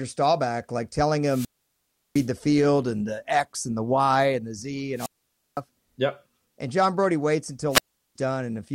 Staubach, like telling the field and the X and the Y and the Z and Yep. And John Brodie waits until done, and a few